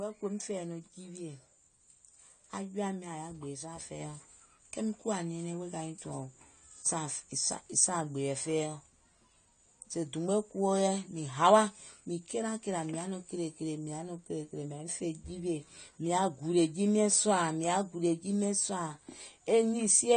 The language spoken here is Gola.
mɔɛ kuwo fè yɛi nɔŋ jiwiè, aŋ jɔ̀àim nyàŋ yaà gbèè sùà fɛiɔ̀, kèèim kuwa nɛɛnɛŋ wèè ka nyiŋ tùàŋ sààŋ sààŋ sààŋ gbèe fɛiɔ̀, sèè dùùm mɔɛ kuwo yɛi mìŋ hawà, mìŋ kilakìlà, mìŋ yaà nɔŋ kilèkìlè mìŋ yaà nɔŋ kìlèkìlè mìŋ yaȧ nɔŋ kìlèkìlè miŋ fè jiwièè, mìŋ yaà gùlìè jii miɛ̀ŋ sùà, mìŋ yaà gùlìè jii miɛ̀ŋ sùà. E nìì sie